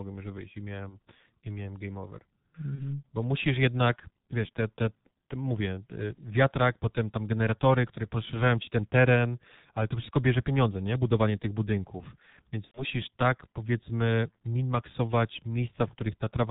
mogłem już wyjść i miałem, i miałem game over. Mhm. Bo musisz jednak, wiesz, te, te, te, mówię, y, wiatrak, potem tam generatory, które poszerzają ci ten teren, ale to wszystko bierze pieniądze, nie? Budowanie tych budynków. Więc musisz tak, powiedzmy, minmaksować miejsca, w których ta trawa